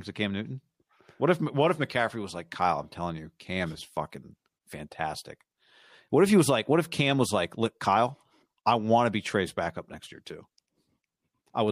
of Cam Newton? What if what if McCaffrey was like Kyle? I'm telling you, Cam is fucking fantastic. What if he was like? What if Cam was like, look, Kyle, I want to be Trey's backup next year too. I would